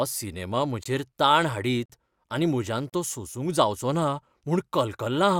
Cinema म्हजेर ताण हाडीत आनी म्हज्यान तो सोसूंक जावचोना म्हूण कलकल्लां हांव.